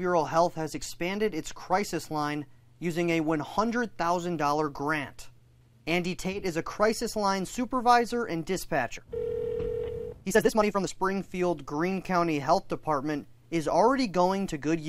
Health has expanded its crisis line using a $100,000 grant. Andy Tate is a crisis line supervisor and dispatcher. He says this money from the Springfield Greene County Health Department is already going to good